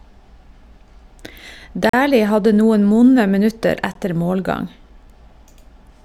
Dæhlie hadde noen vonde minutter etter målgang.